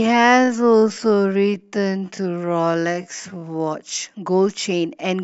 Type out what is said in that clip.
has also returned to Rolex watch gold chain and